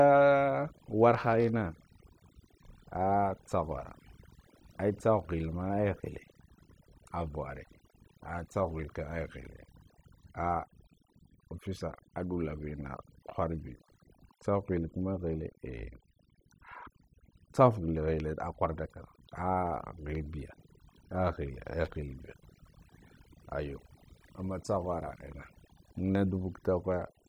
warha enna ah tsakhura ai tsahhu khel ma ai khela ava wore tsa'kh khele mai ai khele ah offescer aduwa enna kharbe tsakh khel kama khelle eh ha ah, tsakhu khelle khele a kwar da kwar ah ngabiya ah khelle ah ah khelle biya aya amma tsakhera enna ammadabu kitakwe